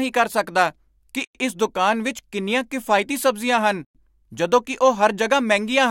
ਨਹੀਂ ਕਰ ਸਕਦਾ ਕਿ ਇਸ ਦੁਕਾਨ ਵਿੱਚ ਕਿੰਨੀਆਂ ਕਿਫਾਇਤੀ ਸਬਜ਼ੀਆਂ ਹਨ ਜਦੋਂ ਕਿ ਉਹ ਹਰ ਜਗ੍ਹਾ ਮਹਿੰਗੀਆਂ